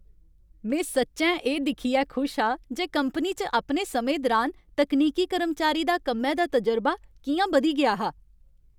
में सच्चैं एह् दिक्खियै खुश हा जे कंपनी च अपने समें दरान तकनीकी कर्मचारी दा कम्मै दा तजुर्बा कि'यां बधी गेआ हा।